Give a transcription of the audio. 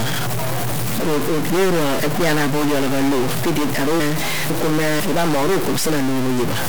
yoor ekpe anaan bo ohle olugh a war puli arooc onom puli aje pho amoogh rookonom sien a loor pho ase pho.